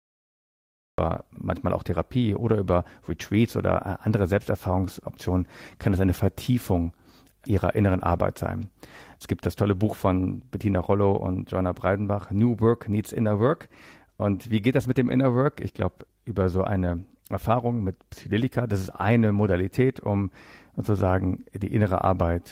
über manchmal auch Therapie oder über Retreats oder äh, andere Selbsterfahrungsoptionen, kann es eine Vertiefung sein ihrer inneren Arbeit sein. Es gibt das tolle Buch von Bettina Rollo und Joanna Breidenbach, New Work Needs Inner Work. Und wie geht das mit dem Inner Work? Ich glaube, über so eine Erfahrung mit Psychedelika, das ist eine Modalität, um sozusagen die innere Arbeit